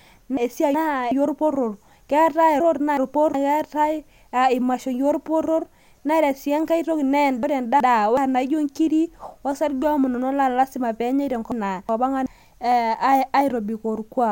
naa esiai orporor, keetae orporor, naa keteetae imashoi enye. ore sii enkae toki naa edaa. ore edaa naa ijo nkiri ,osarge omunono, aitobikoo orkuaak.